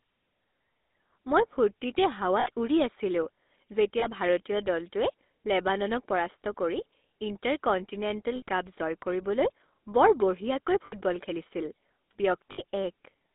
মই ফূৰ্তিতে হাৱাত উৰি আছিলো যেতিয়া ভাৰতীয় দলটোৱে লেবাননক পৰাস্ত কৰি ইণ্টাৰকণ্টিনেণ্টেল কাপ জয় কৰিবলৈ বৰ বঢ়িয়াকৈ ফুটবল খেলিছিল। ব্যক্তি এক